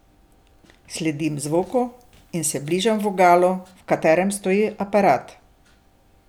Sledim zvoku in se bližam vogalu, v katerem stoji aparat.